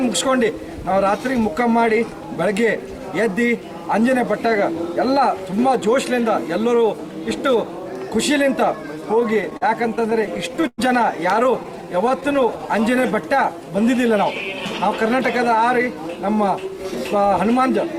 ಮುಗಿಸ್ಕೊಂಡು ನಾವು ರಾತ್ರಿ ಮುಖ ಮಾಡಿ ಬೆಳಗ್ಗೆ ಎದ್ದು ಅಂಜನೆ ಬಟ್ಟಾಗ ಎಲ್ಲ ತುಂಬ ಜೋಶ್ಲಿಂದ ಎಲ್ಲರೂ ಇಷ್ಟು ಖುಷಿಲಿಂತ ಹೋಗಿ ಯಾಕಂತಂದರೆ ಇಷ್ಟು ಜನ ಯಾರು ಯಾವತ್ತೂ ಅಂಜನೆ ಬೆಟ್ಟ ಬಂದಿದ್ದಿಲ್ಲ ನಾವು ನಾವು ಕರ್ನಾಟಕದ ಆರಿ ನಮ್ಮ ಹನುಮಾನ್